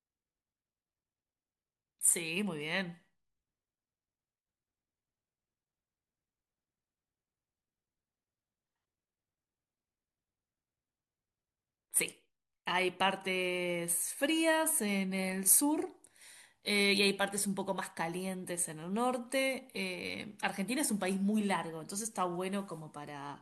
Sí, muy bien. Sí. Hay partes frías en el sur eh, y hay partes un poco más calientes en el norte. Eh, Argentina es un país muy largo, entonces está bueno como para